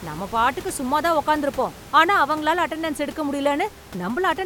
நம்ம பாட்டுக்கு சும்மாதான் உட்கார்ந்து இருப்போம் ஆனா அவங்களால அட்டெண்டன்ஸ் எடுக்க முடியலன்னு நம்மல